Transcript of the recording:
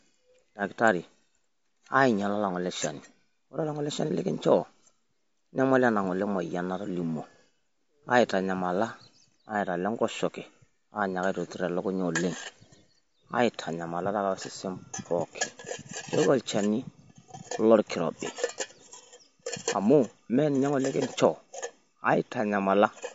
dakitari aing'iala ng'ole olang'ole shani. ore olang'ole shani likinchoo aitanyamala. naitalo enkoshoke, anyaaka aitotir elukunya oleng. aitanyamala osesen pookin. ore olchani lorkirobi. mme ninye ng'ole kinchoo, aaitanayamala.